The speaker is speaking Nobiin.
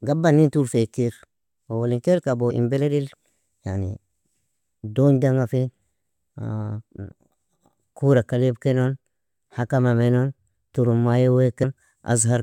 gabb annin tul fa ekir, owlin kailka abu in beledil, yani dogndnga fin, kuraka leab kenon, hakama menon, turummayig weagkenon, azhar